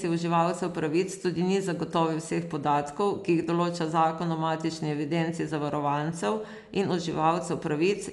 uživalcev pravic tudi ni zagotovil vseh podatkov, ki jih določa zakon o matični evidenci zavarovancev in uživalcev pravic